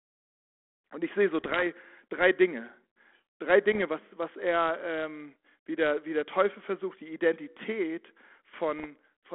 Und ich sehe so drei, drei Dinge. Drei Dinge, was, was er, ähm, wie, der, wie der Teufel versucht, die Identität von, von